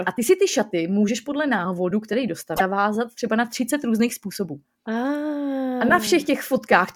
A ty si ty šaty můžeš podle návodu, který dostaneš, zavázat třeba na 30 různých způsobů. A, a na všech těch fotkách to